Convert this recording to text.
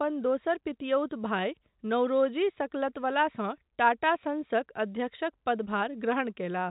अपन दोसर पितियौत भाई नौरोजी सकलतवलासँ टाटा संसक अध्यक्षक पदभार ग्रहण कयलाह।